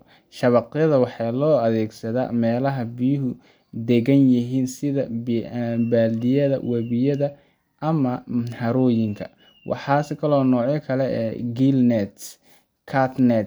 Shabaqyada waxaa loo adeegsadaa meelaha biyuhu deggan yihiin sida balliyada, webiyada ama harooyinka. Waxaa jira noocyo badan sida gill nets, cast